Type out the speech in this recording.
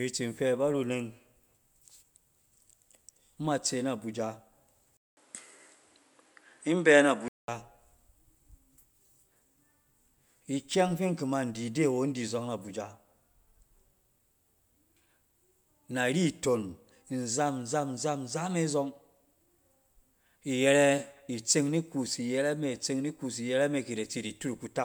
tsin fɛ aba runneng, ima tse na abuja. In bɛ na abuja, ikyɛng fin ki man di ide awo, in di zɔng na abuja. Nari ton, nzam-nzam-nzam-nzam e zɔng. Iyere itseng ni kus iyere me, itseng ni kus iyɛrɛ me ki ida tsi di turuk kutak